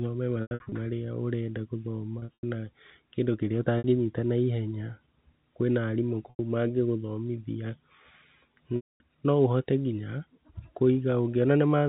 ũthome mathabu marĩa ũrenda gũthoma kana kĩndu kĩrĩa utagĩnyita na ihenya. Kwĩna aarimũ kũu mangĩguthomithia no ũhote nginya kũiga, ũngĩona nĩ